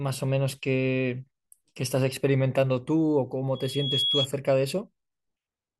más o menos qué, qué estás experimentando tú o cómo te sientes tú acerca de eso.